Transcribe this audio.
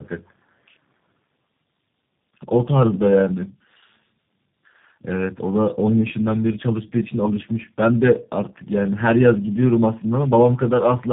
zaten. O tarzda yani. Evet o da 10 yaşından beri çalıştığı için alışmış. Ben de artık yani her yaz gidiyorum aslında ama babam kadar asla